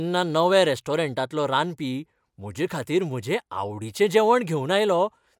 जेन्ना नव्या रेस्टॉरंटांतलो रांदपी म्हजेखातीर म्हजें आवडीचें जेवण घेवन आयलो